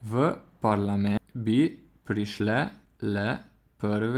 V parlament bi prišle le prve